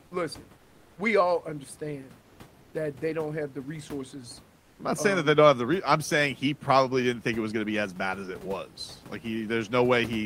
listen, we all understand that they don't have the resources I'm not saying um, that they um, don't have the. Re- I'm saying he probably didn't think it was going to be as bad as it was. Like he, there's no way he